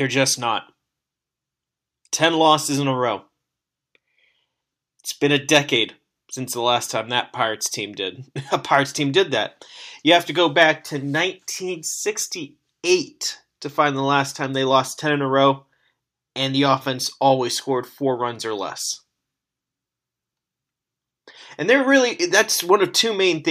They're just not. 10 losses in a row. It's been a decade since the last time that Pirates team did a Pirates team did that. You have to go back to 1968 to find the last time they lost 10 in a row and the offense always scored 4 runs or less. And they're really, that's one of two main